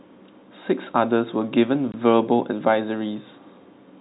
six others were given verbal advisories